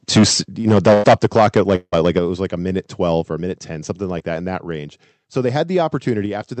to you know, they'll stop the clock at like like it was like a minute twelve or a minute ten, something like that in that range. So they had the opportunity after the